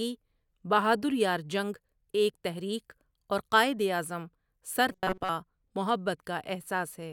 بہادر یار جنگ ایک تحریک اور قائد اعظم سرتاپا محبت کا احساس ہے